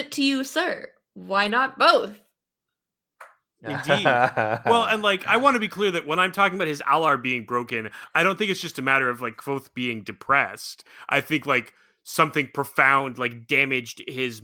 to you, sir, why not both? Indeed. well, and like I want to be clear that when I'm talking about his alar being broken, I don't think it's just a matter of like Kvothe being depressed. I think like something profound like damaged his mind